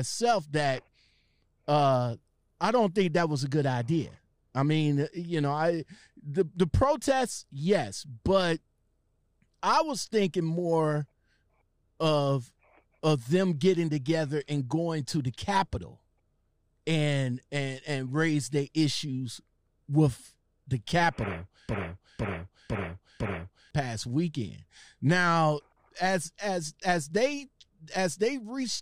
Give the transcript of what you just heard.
myself that uh, I don't think that was a good idea. I mean, uh, you know, I the the protests, yes, but I was thinking more of of them getting together and going to the Capitol and and and raise their issues with the Capitol past weekend. Now, as as as they as they reached